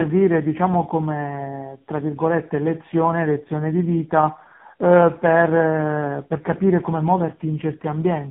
servire, diciamo, come, tra virgolette, lezione, lezione di vita eh, per, eh, per capire come muoverti in certi ambienti,